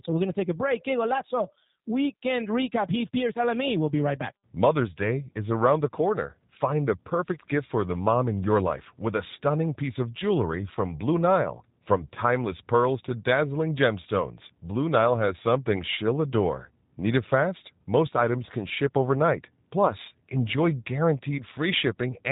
So we're going to take a break. Qué Golazo, weekend recap. Heath Pearce, LME. We'll be right back. Mother's Day is around the corner. Find the perfect gift for the mom in your life with a stunning piece of jewelry from Blue Nile. From timeless pearls to dazzling gemstones, Blue Nile has something she'll adore. Need it fast? Most items can ship overnight. Plus, enjoy guaranteed free shipping